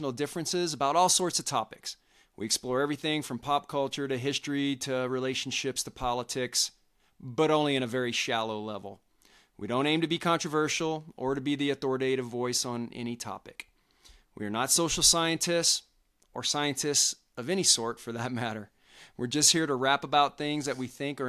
differences about all sorts of topics. We explore everything from pop culture to history to relationships to politics, but only in a very shallow level. We don't aim to be controversial or to be the authoritative voice on any topic. We are not social scientists or scientists of any sort for that matter. We're just here to rap about things that we think are